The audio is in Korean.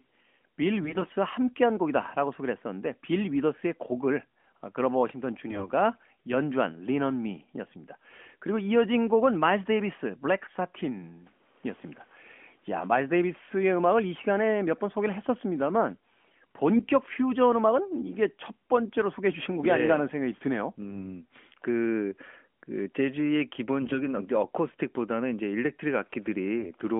빌 위더스와 함께한 곡이다라고 소개를 했었는데, 빌 위더스의 곡을 그로버 아, 워싱턴 주니어가 연주한 리넌 미였습니다. 그리고 이어진 곡은 마일스 데이비스 블랙 사틴이었습니다. 야, 마일스 데이비스의 음악을 이 시간에 몇 번 소개를 했었습니다만 본격 퓨전 음악은 이게 첫 번째로 소개해 주신 곡이 네. 아닌가 하는 생각이 드네요. 음, 그그 재즈의 기본적인 어코스틱보다는 이제 일렉트릭 악기들이 들어온